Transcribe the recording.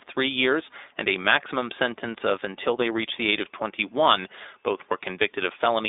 three years and a maximum sentence of until they reach the age of 21. Both were convicted of felony